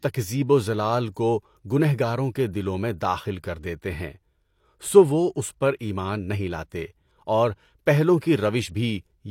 تکذیب و ضلال کو گنہگاروں کے دلوں میں داخل کر دیتے ہیں سو وہ اس پر ایمان نہیں لاتے اور پہلوں کی روش بھی